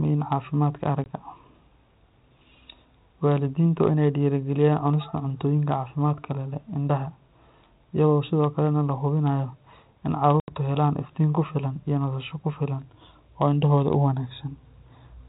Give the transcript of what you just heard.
caafimaadka aragga. Waalidiinta waa inay dhiirrigeliyaan cunista cuntooyinka caafimaadka leh ee indhaha, iyadoo sidoo kalena la hubinayo in caruurtu helaan iftiin ku filan iyo nasasho ku filan oo indhahooda u wanaagsan.